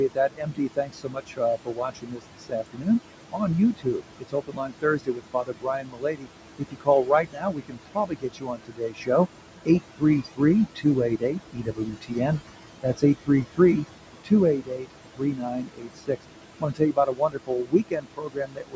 that. MD, thanks so much uh, for watching us this afternoon on YouTube. It's Open Line Thursday with Father Brian Mullady. If you call right now, we can probably get you on today's show, 833 288 EWTN. That's 833 833- 288 3986. I want to tell you about a wonderful weekend program that